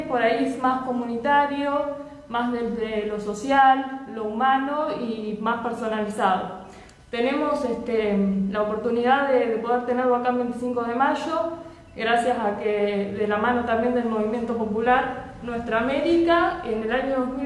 por ahí es más comunitario, más desde lo social, lo humano y más personalizado. Tenemos este, la oportunidad de, de, poder tenerlo acá el 25 de mayo, gracias a que de la mano también del movimiento popular Nuestra América, en el año